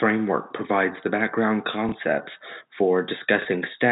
framework provides the background concepts for discussing status